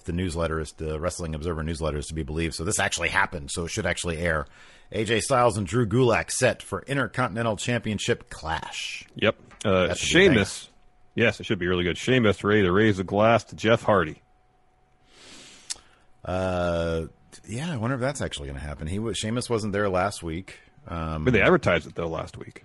the newsletter is the Wrestling Observer newsletter is to be believed. So this actually happened, so it should actually air. AJ Styles and Drew Gulak set for Intercontinental Championship Clash. Yep. Uh, Sheamus. Yes, it should be really good. Sheamus ready to raise the glass to Jeff Hardy. Uh, yeah, I wonder if that's actually going to happen. He was Sheamus wasn't there last week. Um, but they advertised it though last week.